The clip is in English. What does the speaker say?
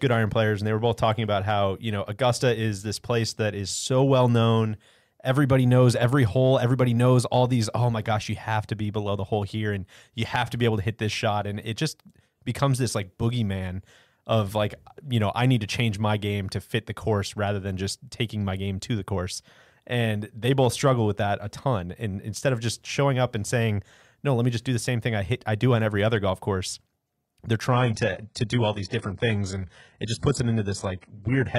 good iron players, and they were both talking about how you know Augusta is this place that is so well known. Everybody knows every hole. Everybody knows all these. Oh my gosh, you have to be below the hole here, and you have to be able to hit this shot, and it just becomes this like boogeyman of like you know I need to change my game to fit the course rather than just taking my game to the course. And they both struggle with that a ton. And instead of just showing up and saying, "No, let me just do the same thing I hit I do on every other golf course," they're trying to to do all these different things and it just puts them into this like weird